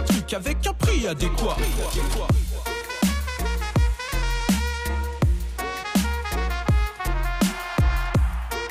truc avec un Prix adéquat.